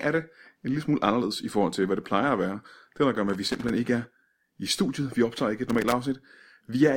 er det en lille smule anderledes i forhold til, hvad det plejer at være. Det der gør med, at vi simpelthen ikke er i studiet. Vi optager ikke et normalt afsnit. Vi er